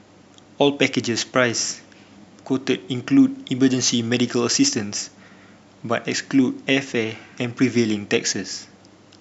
all packages price quoted include emergency medical assistance but exclude airfare and prevailing taxes